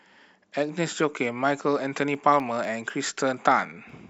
Agnes Joaquim Michael Anthony Palmer and Kirsten Tan